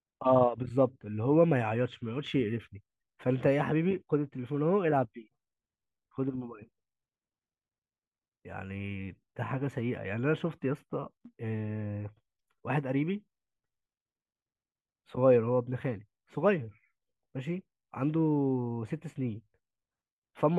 اه بالظبط اللي هو ما يعيطش ما يقعدش يقرفني فانت ايه يا حبيبي خد التليفون اهو العب بيه خد الموبايل يعني ده حاجه سيئه يعني انا شفت يا اسطى آه واحد قريبي صغير هو ابن خالي صغير ماشي عنده ست سنين فهم